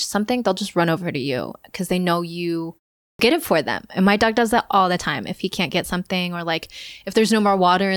something they'll just run over to you because they know you will get it for them and my dog does that all the time if he can't get something or like if there's no more water in